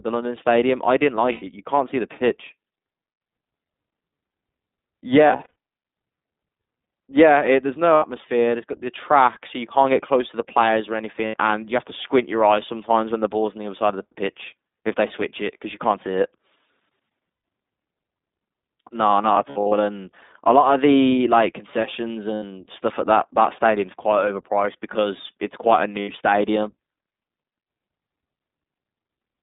the London Stadium, I didn't like it. You can't see the pitch. Yeah. Yeah, it, there's no atmosphere. It's got the track, so you can't get close to the players or anything, and you have to squint your eyes sometimes when the ball's on the other side of the pitch if they switch it because you can't see it. No, not at all. And a lot of the like concessions and stuff at that that stadium's quite overpriced because it's quite a new stadium.